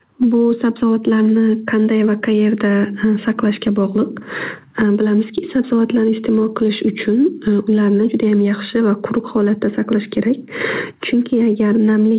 Bu sabzavotlarni qanday va qayerda saqlashga bog'liq. Bilamizki sabzavotlar istemol qilish uchun ularni judayam yaxshi va quruq holatda saqlash kerak. Chunki agar namlik